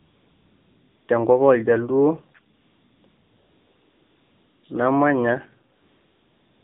tenkop oljaluo namanya,